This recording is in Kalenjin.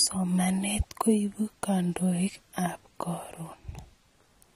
Somanet koipu kandoik ab Karon